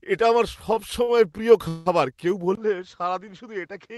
এটা আমার সবসময়ের প্রিয় খাবার, কেউ বললে সারাদিন শুধু এটাই খেয়ে যেতে পারি।